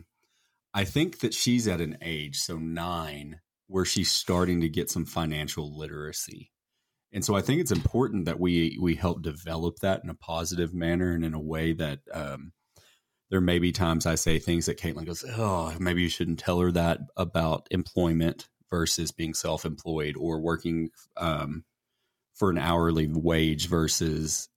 I think that she's at an age, so nine, where she's starting to get some financial literacy. And so I think it's important that we we help develop that in a positive manner and in a way that um, there may be times I say things that Caitlin goes, oh, maybe you shouldn't tell her that about employment versus being self employed or working um, for an hourly wage versus